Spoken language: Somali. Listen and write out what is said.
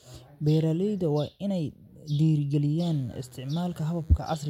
Beeralayda waa inay dhiirigeliyaan isticmaalka hababka casriga